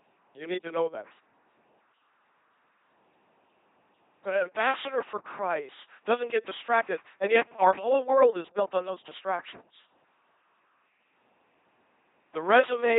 You need to know that. But an ambassador for Christ doesn't get distracted, and yet our whole world is built on those distractions. The resume